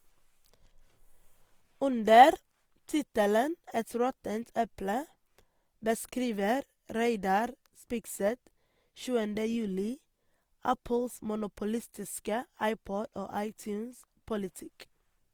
Under tittelen «Et råttent eple» beskriver Reidar Spigseth 7. juli Apples monopolistiske iPod- og iTunes-politikk.